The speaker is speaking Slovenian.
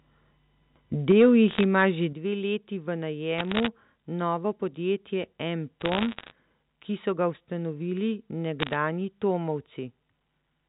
Del jih ima že dve leti v najemu novo podjetje M Tom, ki so ga ustanovili nekdanji tomovci.